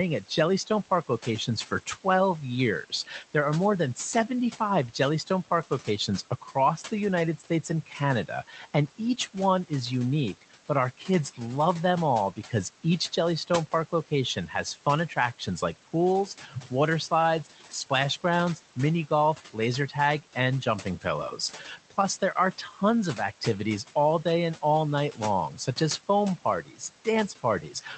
at Jellystone Park locations for 12 years. There are more than 75 Jellystone Park locations across the United States and Canada, and each one is unique, but our kids love them all because each Jellystone Park location has fun attractions like pools, water slides, splash grounds, mini golf, laser tag, and jumping pillows. Plus, there are tons of activities all day and all night long, such as foam parties, dance parties,